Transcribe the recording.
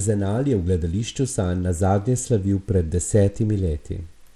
Arsenal je v gledališču sanj nazadnje slavil pred desetimi leti.